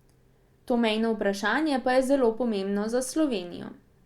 To mejno vprašanje pa je zelo pomembno za Slovenijo.